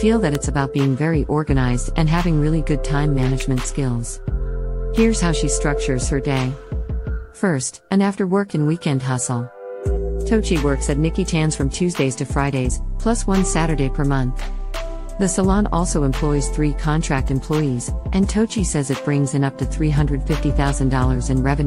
feel that it's about being very organized and having really good time management skills. Here's how she structures her day. First, an after work and weekend hustle. Tocci works at Nikki Tan's from Tuesdays to Fridays, plus one Saturday per month. The salon also employs three contract employees, and Tocci says it brings in up to $350,000 in revenue